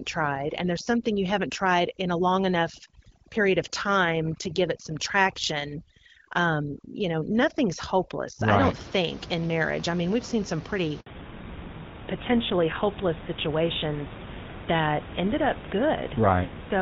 tried, and there's something you haven't tried in a long enough period of time to give it some traction. Um, you know, nothing's hopeless, right. I don't think, in marriage. I mean, we've seen some pretty potentially hopeless situations that ended up good. Right.